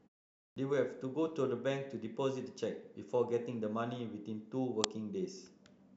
they would have to go to a bank to deposit the cheque before getting the money within two working days